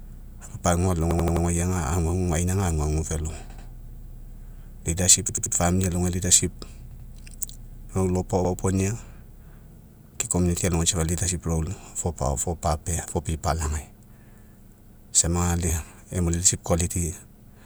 Pagua alogai aga, aguagu gaina aguagu velo. alogai lo pao'opunania, kominiti alogai safa fopipalagai. Samagai emu